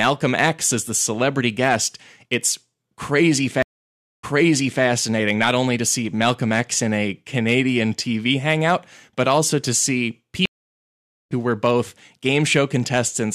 Malcolm X is the celebrity guest. It's crazy fascinating not only to see Malcolm X in a Canadian TV hangout, but also to see people who were both game show contestants